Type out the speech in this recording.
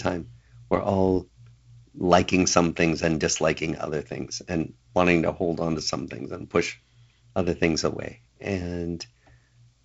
time. We're all liking some things and disliking other things and wanting to hold on to some things and push other things away. And